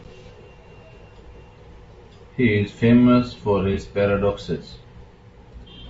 He is famous for his paradoxes.